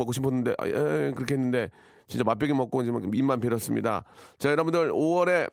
먹고 싶었는데 아, 예, 예 그렇게 했는데 진짜 맛보기 먹고 이제 입만 빌었습니다. 자 여러분들 5월에